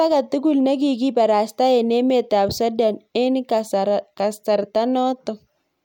ake tugul ne kigibarasta eng emet ab sweden eng kasartanoto